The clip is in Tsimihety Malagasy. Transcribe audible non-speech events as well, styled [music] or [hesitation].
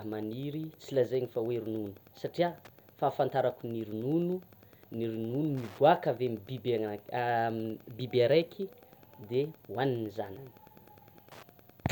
raha maniry tsy lazainy fa hoe ronono satria fahafantarako ny ronono, ny ronono miboaka avy amin'ny biby [hesitation] araiky dia hoanin'ny zanany.